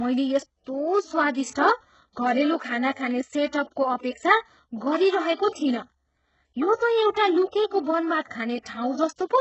मैले यस्तो स्वादिष्ट घरेलु खाना खाने सेटअपको अपेक्षा गरिरहेको थिइनँ! यो त एउटा लुकेको बनभात खाने ठाउँ जस्तो पो